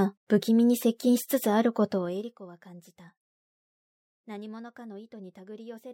が不気味に接近しつつあることをエリコは感じた。何者かの意図に手繰り寄せ